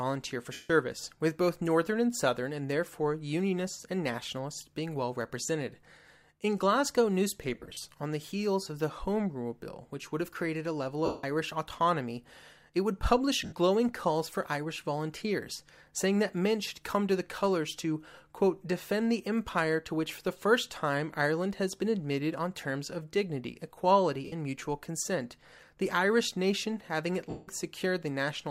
volunteer for service, with both Northern and Southern, and therefore Unionists and Nationalists, being well represented. In Glasgow newspapers, on the heels of the Home Rule Bill, which would have created a level Irish autonomy, it would publish glowing calls for Irish volunteers, saying that men should come to the colours to, quote, defend the empire to which for the first time Ireland has been admitted on terms of dignity, equality, and mutual consent. The Irish nation, having at length secured the national